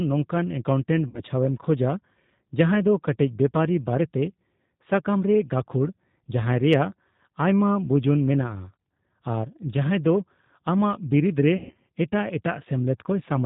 ᱱᱚᱝᱠᱟᱱ ᱮᱠᱟᱣᱩᱱᱴᱟᱱᱴ ᱵᱟᱪᱷᱟᱣᱮᱢ ᱠᱷᱚᱡᱟ ᱡᱟᱦᱟᱫᱚ ᱠᱟᱹᱴᱤᱡ ᱵᱮᱯᱟᱨᱤ ᱵᱟᱨᱮᱛᱮ ᱥᱟᱠᱟᱢᱨᱮ ᱜᱟᱹᱠᱷᱩᱲ, ᱡᱟᱦᱟᱨᱮᱭᱟᱜ ᱟᱭᱢᱟ ᱵᱩᱡᱩᱱ ᱢᱮᱱᱟᱜᱼᱟ ᱾ᱟᱨ ᱡᱟᱦᱟᱭᱫᱚ ᱟᱢᱟᱜ ᱵᱤᱨᱤᱫ ᱨᱮ ᱮᱴᱟᱜ ᱮᱴᱟᱜ ᱥᱮᱢᱞᱮᱫ ᱠᱚᱭ